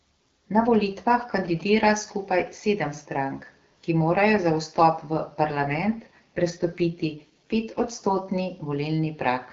Na volitvah kandidira skupaj sedem strank, ki morajo za vstop v parlament prestopiti petodstotni volilni prag.